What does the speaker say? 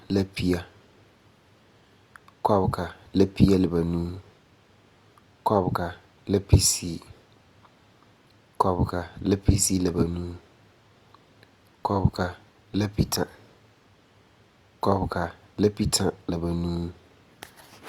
la pia la banuu, kubega la pisiyi, kubega la pisiyi la banuu, kubega la pita, kubega la pita la banuu.